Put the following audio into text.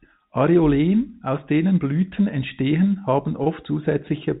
Areolen, aus denen Blüten entstehen, haben oft zusätzliche